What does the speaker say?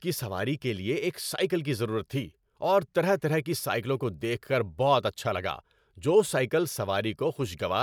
کی سواری کے لیے ایک سائیکل کی ضرورت تھی اور طرح طرح کی سائیکلوں کو دیکھ کر بہت اچھا لگا جو سائیکل سواری کو خوشگوار